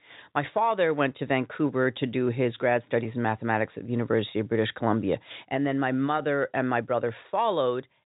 My father went to Vancouver to do his grad studies in mathematics at the University of British Columbia. And then my mother and my brother followed.